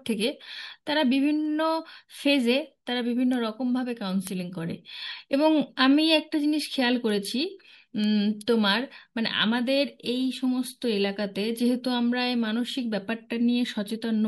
থেকে তারা বিভিন্ন ফেজে তারা বিভিন্ন রকমভাবে কাউন্সেলিং করে এবং আমি একটা জিনিস খেয়াল করেছি উম, তোমার মানে আমাদের এই সমস্ত এলাকাতে যেহেতু আমরা এই মানসিক ব্যাপারটা নিয়ে সচেতন